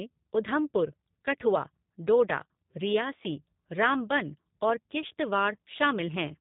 उधमपुर, कठुआ, डोडा, रियासी, रामबन और किश्तवाड़ शामिल हैं।